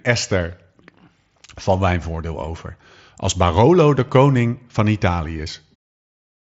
Esther van Wijnvoordeel over. Als Barolo de koning van Italië is, dan is Brunello